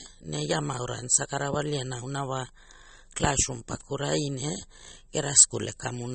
ne ia ma aurana ansa ga raioaliana auna wa klasrum pakurai ne gera skul e kamuna